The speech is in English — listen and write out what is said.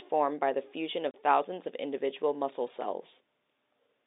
form by the fusion of thousands of individual muscle cells.